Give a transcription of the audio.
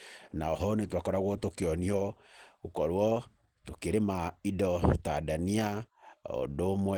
Na oho nĩtwakoragwo tũkĩonio gũkorwo tũkĩrĩma indo ta ndania oũndũ